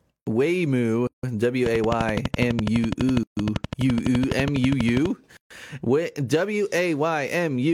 Waymu, W A Y M U U U U M U U, W A Y M U